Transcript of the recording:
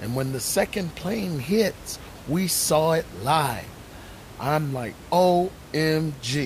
And when the second plane hits, we saw it live. I'm like, OMG.